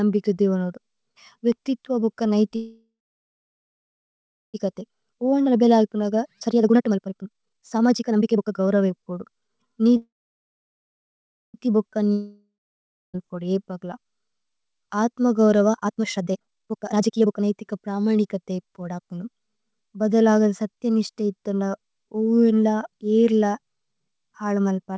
നമബികി ദിവനഓഡു। വിതിതവ ബഗഗ നാഇതി കതഇ, ഓവനഡല ബിലാലപണഗ സരിയദ ഗഁണടമലപരിപണു। സാമാജിക നമബികി ബഗഗ ഗഉരവ ഇപഗദു। നിതി ബഗഗ മലപഡി ഏപഗളാ। ആതമ ഗഉരവ ആതമ ശദദഇ ബഗഗ രാജകിയ ബഗഗ നഇതിക പരാമാണി കതദഇ പഓഡാപനം। ബദദലാഗദ സതതി നിഷടഇ ഇതന ഓവിലല ഏരല പാലമലപാരാ